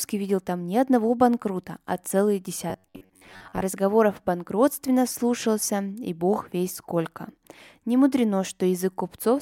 видел там не одного банкрута, а целые десятки. А разговоров в банкротстве наслушался, и бог весь сколько. Не мудрено, что язык купцов